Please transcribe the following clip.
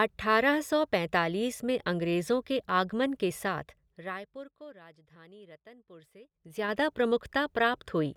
अट्ठारह सौ पैंतालीस में अंग्रेज़ों के आगमन के साथ रायपुर को राजधानी रतनपुर से ज़्यादा प्रमुखता प्राप्त हुई।